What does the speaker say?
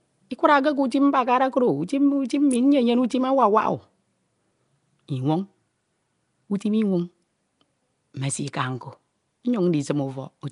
ikurake ke utim mbakar okro utim ntim utim ini nnyene nyene utim uwak uwak inwoñ iutim inwon mmesika nko inyon ndisim ufok